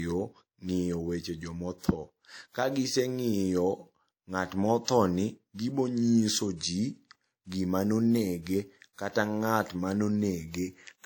ng'iyo weche jomodho. Kagiseng'iyo ng'at modhoni gibonyiso jii gimanonege kata ng'at manonege